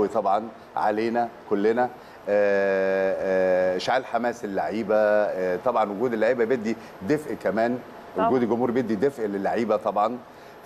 طبعا علينا كلنا آه، اشعال حماس اللعيبه طبعا وجود اللعيبه بيدي دفء كمان وجود الجمهور بيدي دفء للعيبه طبعا